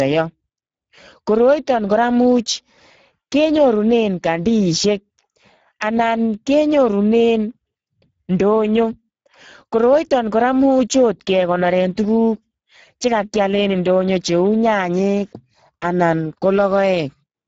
Koroito kora imuch, kenyorune kandiisiek anan kenyorunen ndonyo. Koroiton kora imuch oot kekinoren tuguk chekakial en ndonyo cheu nyanyek anan ko logoek.